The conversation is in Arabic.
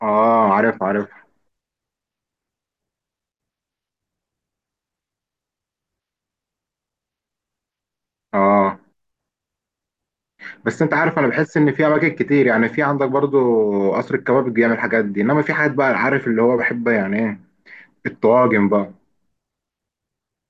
اه عارف عارف اه بس انت عارف انا بحس ان في اماكن كتير يعني في عندك برضو قصر الكباب بيعمل الحاجات دي انما في حاجات بقى عارف اللي هو بحب يعني ايه الطواجن بقى